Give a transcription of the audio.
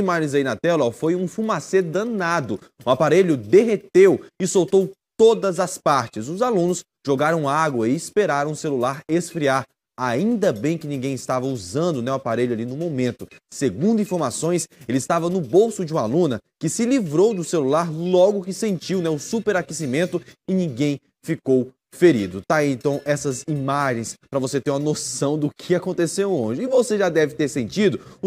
imagens aí na tela, ó, foi um fumacê danado. O aparelho derreteu e soltou todas as partes. Os alunos jogaram água e esperaram o celular esfriar. Ainda bem que ninguém estava usando né, o aparelho ali no momento. Segundo informações, ele estava no bolso de uma aluna que se livrou do celular logo que sentiu né, o superaquecimento e ninguém ficou ferido. Tá aí então essas imagens para você ter uma noção do que aconteceu hoje. E você já deve ter sentido o